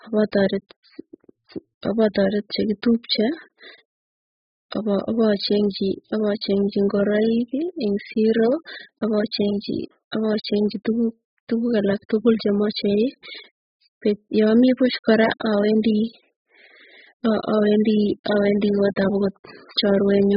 apataret chekitupche. Apo apochengchi apochengchi ingoroiki, ing siro apacheng'chi apacheng'chi tuguuk alak tukul alak tukul chemachei. Yamii puuch kora, awendi awendi awendi koot ap koot akot chorwenyuu.